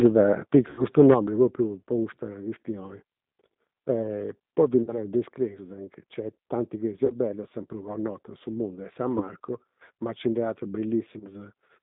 zerriat, pigat custu nomini propriu po custa chistioni. Poi fia narendi de is cresias, chi nc'est tanti cresias bellas, sa prus in su mundu est san Marco. Ma nci nd'est ateras bellissimas.